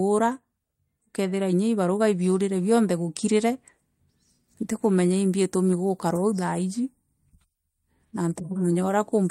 kûûra ûkethiira ibarûga biûrire bionthe giûkirire ntikûmenya nimbi itûmi gakara oû thaisi na ntamenya ûra kûjimba